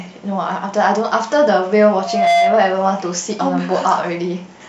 no ah after I don't after the whale watching I never ever want to sit on a boat out already